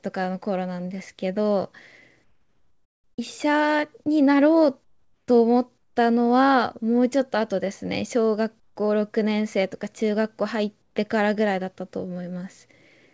とかの頃なんですけど、医者になろうと思ったのはもうちょっと後ですね。小学校6年生とか中学校入ってからぐらいだったと思います。